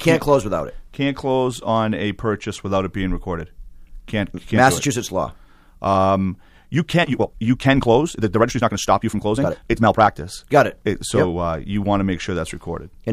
can't close without it. Can't close on a purchase without it being recorded. Can't, can't Massachusetts law. Um, you can't. You well, you can close. The the registry is not going to stop you from closing. Got it. It's malpractice. Got it. it so uh, you want to make sure that's recorded. And